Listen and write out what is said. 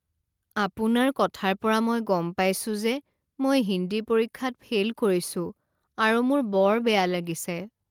আপোনাৰ কথাৰ পৰা মই গম পাইছো যে মই হিন্দী পৰীক্ষাত ফেইল কৰিছো আৰু মোৰ বৰ বেয়া লাগিছে।